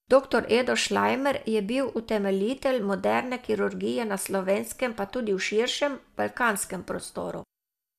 Doktor Edo Šlajmer je bil utemeljitelj moderne kirurgije na Slovenskem pa tudi v širšem, balkanskem prostoru.